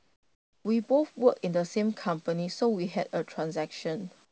we both work in the same company so we had A transaction